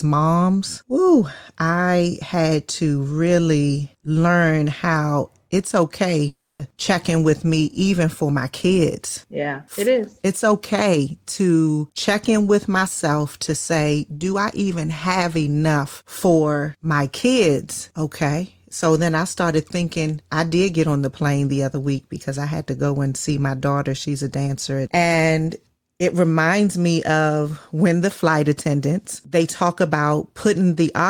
moms. Woo, I had to really learn how it's okay check in with me, even for my kids. Yeah, it is. It's okay to check in with myself to say, do I even have enough for my kids? Okay. So then I started thinking, I did get on the plane the other week because I had to go and see my daughter. She's a dancer. And it reminds me of when the flight attendants they talk about putting the